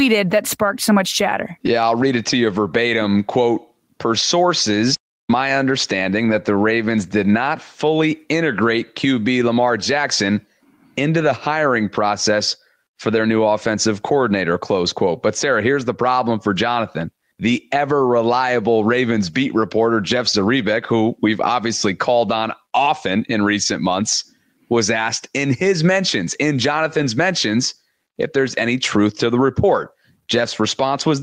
tweeted that sparked so much chatter. Yeah, I'll read it to you verbatim. Quote, Per sources, my understanding that the Ravens did not fully integrate QB Lamar Jackson into the hiring process for their new offensive coordinator, close quote. But Sarah, here's the problem for Jonathan. The ever reliable Ravens beat reporter Jeff Zrebiec, who we've obviously called on often in recent months, was asked in his mentions, in Jonathan's mentions, if there's any truth to the report. Jeff's response was